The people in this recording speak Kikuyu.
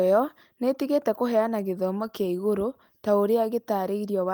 ĩyo nĩ ĩtigĩte kũheana gĩthomo kĩa igũrũ ta ũrĩa gĩtaarĩirio